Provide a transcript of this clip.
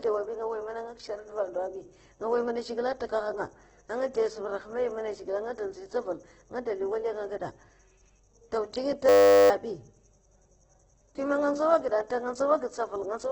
nhaslawa bi nga mwoya mana anga nkisar nduva ndo bi nga woy mana zhigile n'takahanga, anga dè sum rahama mana zhigilè, anga de nziya ntsaval anga de li wali anga gada to jli nta bi skwi man nga nzau gide nta nga nzau agedda ntsavan nga nzau